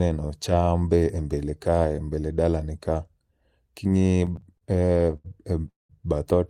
neno cham be e mbele kae mbele dala ne ka. King'i e e bath ot